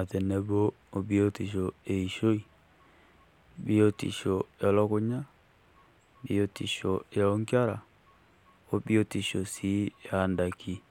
tenebo biotisho eishoi, biotisho elukunya, biotisho onkerra o biotisho sii oondaiki.